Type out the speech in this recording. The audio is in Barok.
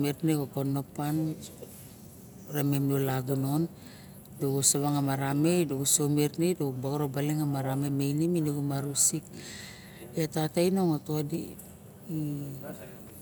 ra kono pan remene da gesemat